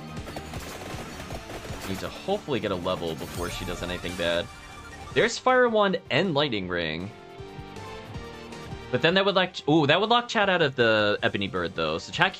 Need to hopefully get a level before she does anything bad. There's Fire Wand and Lightning Ring. But then that would like, ooh, that would lock Chat out of the Ebony Bird though, so Chat